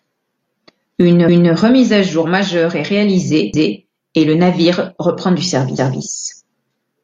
Une remise à jour majeure est réalisée et le navire reprend du service.